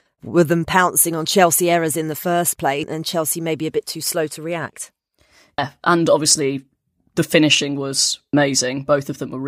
with them pouncing on Chelsea errors in the first place and, and Chelsea maybe a bit too slow to react. Yeah, and obviously the finishing was amazing. Both of them were